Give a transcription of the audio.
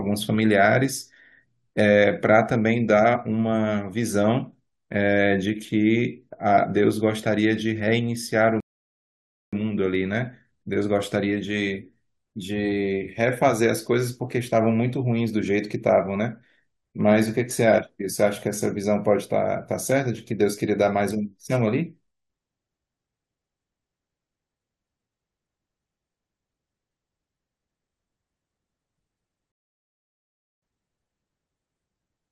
alguns familiares, para também dar uma visão é, de que a- Deus gostaria de reiniciar o mundo ali, né? Deus gostaria de, de refazer as coisas porque estavam muito ruins do jeito que estavam, né? Mas o que que você acha? Você acha que essa visão pode estar certa, de que Deus queria dar mais uma missão ali?